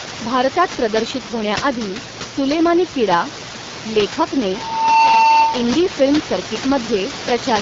भारतात प्रदर्शित होण्याआधी 'सुलेमानी कीडा' लेखकने त्याचा इंडी फिल्म सर्कीटमध्ये प्रचार